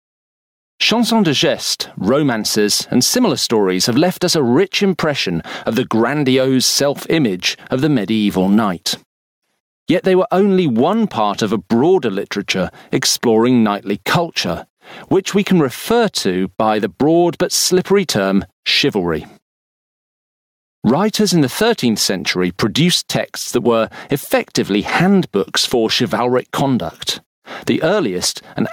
Chansons de geste, romances, and similar stories have left us a rich impression of the grandiose self image of the medieval knight. Yet they were only one part of a broader literature exploring knightly culture, which we can refer to by the broad but slippery term chivalry writers in the 13th century produced texts that were effectively handbooks for chivalric conduct. The earliest, an